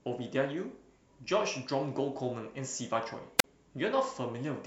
Ovidia Yu George Dromgold Coleman and Siva Choy YOU Are not familiar with